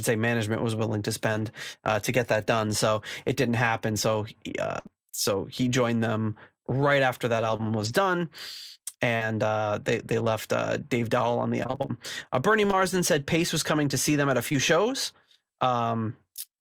say, management was willing to spend uh, to get that done. So it didn't happen. So uh, so he joined them right after that album was done. And uh, they they left uh, Dave Dowle on the album. Uh, Bernie Marsden said Paice was coming to see them at a few shows. Um,